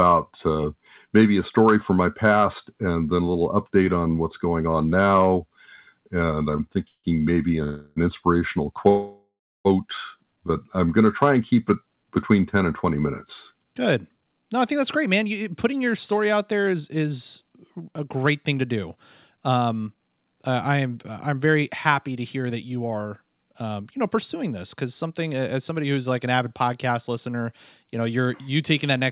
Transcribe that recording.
about uh, maybe a story from my past and then a little update on what's going on now. And I'm thinking maybe an inspirational quote, but I'm going to try and keep it between 10 and 20 minutes. Good. No, I think that's great, man. You, putting your story out there is is a great thing to do. Um, uh, I am I'm very happy to hear that you are um, you know pursuing this because something as somebody who's like an avid podcast listener you know you're you taking that next